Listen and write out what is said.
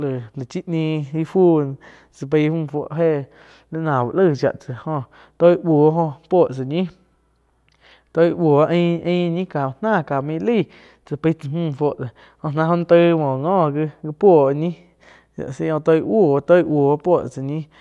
le chí ñiu íh fu no tsá peih mü fuo éh li ná uh laig cha tsá jó toi buo joh puoh tsá ñih toi buoh ain-ain ñi ká náh, ka main laih paij tzá mu fuo, jo náh oh naig taih muoh góh já puoh ñih shía la zai oh toi buo puo tzá ñi